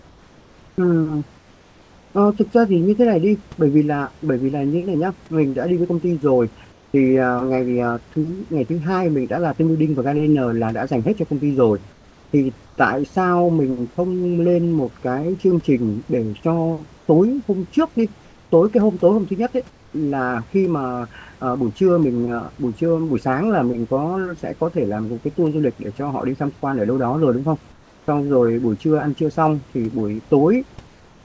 ừ. Ờ, thực ra thì như thế này đi bởi vì là bởi vì là như thế này nhá mình đã đi với công ty rồi thì à, ngày à, thứ ngày thứ hai mình đã là team building và gardener là đã dành hết cho công ty rồi thì tại sao mình không lên một cái chương trình để cho tối hôm trước đi tối cái hôm tối hôm thứ nhất ấy là khi mà à, buổi trưa mình à, buổi trưa buổi sáng là mình có sẽ có thể làm một cái tour du lịch để cho họ đi tham quan ở đâu đó rồi đúng không xong rồi buổi trưa ăn trưa xong thì buổi tối